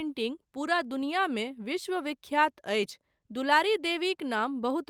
painting पुरा दुनियामे विश्वविख्यात अछि, दुलारी देवीक नाम बहुत